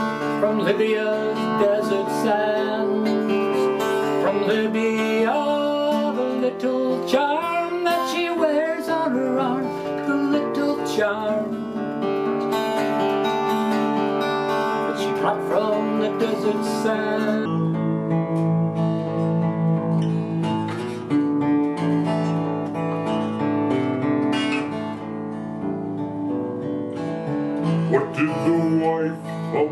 from Libya's desert sands? From Libya, the little charm that she wears on her arm charm she plucked from the desert sand What did the wife of